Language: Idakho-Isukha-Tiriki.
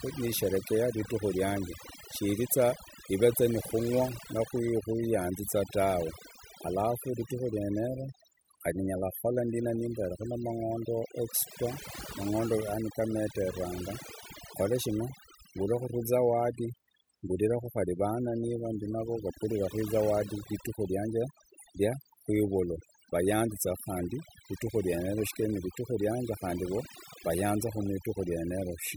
ku nisherekea ridiku ryanje. Shirii za nukugwa nakuiyanziza tawe. Alafu ridiku ryenero khari kukora ndinimbere na magondo exira mungondo yani gamederanga kure shina ngure tuzawadi nguriree kari vaana nu ndi navoo mbagurireku kure rizawadi ndiku ryanje rya kuvulwa vaganzize ku shichira ni ridiku ni ryanje kari navoo vayaane muridiku nyenero